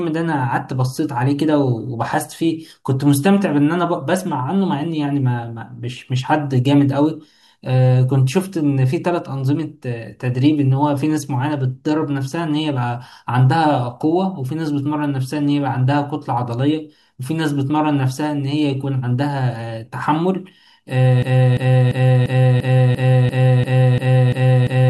ده أنا قعدت بصيت عليه كده و- وبحثت فيه كنت مستمتع بإن أنا ب- بسمع عنه مع إني يعني ما ما- مش مش حد جامد قوي آه، كنت شفت إن في ثلاث أنظمة آه، تدريب إن هو في ناس معينة بتدرب نفسها إن هي بقى عندها قوة وفي ناس بتمرن نفسها إن هي بقى عندها كتلة عضلية وفي ناس بتمرن نفسها ان هي يكون عندها آه، تحمل آه،